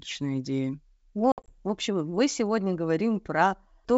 экологичная идея. Ну, в общем, мы сегодня говорим про то,